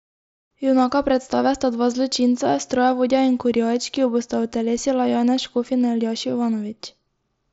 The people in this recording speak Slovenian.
Junaka predstave sta dva zločinca, strojevodja in kurjač, ki ju bosta utelesila Janez Škof in Aljaž Jovanović.